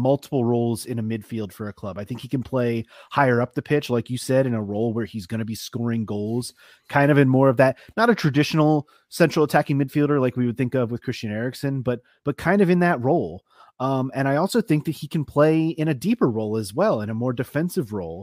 multiple roles in a midfield for a club. I think he can play higher up the pitch, like you said, in a role where he's going to be scoring goals, kind of in more of that, not a traditional central attacking midfielder like we would think of with Christian Eriksen, but but kind of in that role. Um, and I also think that he can play in a deeper role as well, in a more defensive role.